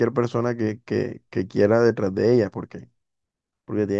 persona que, que, que quiera detrás de ella porque porque tiene